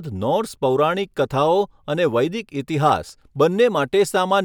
નોર્સ પૌરાણિક કથાઓ અને વૈદિક ઇતિહાસ બંને માટે સામાન્ય